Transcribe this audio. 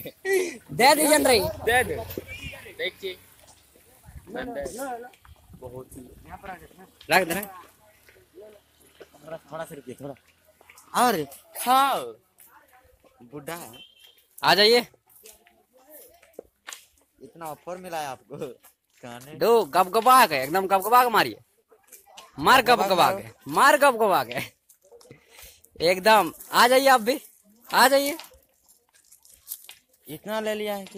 दे दे दे बहुत ही रख दे थोड़ा सा थोड़ा और खाओ बुढ़ा आ जाइए इतना ऑफर मिला है आपको खाने दो गप आ गए एकदम गप गपा आ मारिए मार गप आ गए मार गप आ गए एकदम आ जाइए आप भी आ जाइए इतना ले लिया है कि